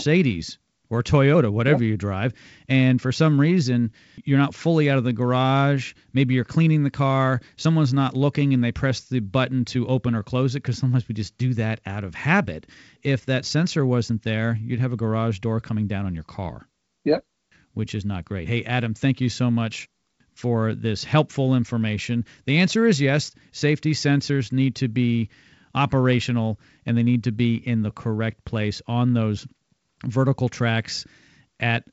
Mercedes yeah. or Toyota, whatever yeah. you drive, and for some reason you're not fully out of the garage. Maybe you're cleaning the car, someone's not looking, and they press the button to open or close it because sometimes we just do that out of habit. If that sensor wasn't there, you'd have a garage door coming down on your car. Yep. Yeah. Which is not great. Hey, Adam, thank you so much for this helpful information? The answer is yes. Safety sensors need to be operational and they need to be in the correct place on those vertical tracks at